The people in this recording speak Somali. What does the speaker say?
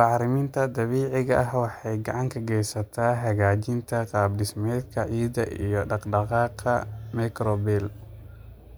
bacriminta dabiiciga ah waxay gacan ka geysataa hagaajinta qaab dhismeedka ciidda iyo dhaqdhaqaaqa microbial.